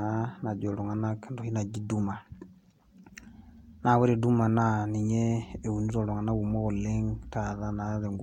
najo iltung'anak naji Duma. Naa ore Duma naa ninye eunito iltunganak kumok oleng taata naa